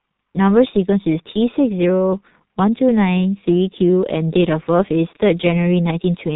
Number Sequence is T six zero one two nine three Q and date of birth is third January nineteen